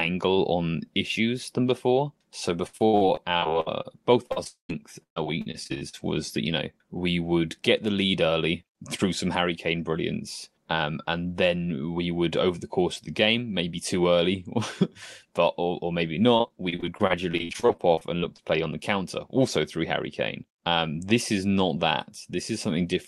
angle on issues than before. So before our both our strengths and our weaknesses was that you know we would get the lead early through some Harry Kane brilliance. Um, and then we would, over the course of the game, maybe too early, but or, or, maybe not, we would gradually drop off and look to play on the counter, also through Harry Kane. Um, this is not that. This is something